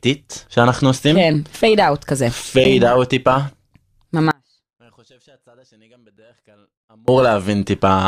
איטית שאנחנו עושים. כן פייד אאוט כזה. פייד אאוט טיפה. ממש. אמור להבין טיפה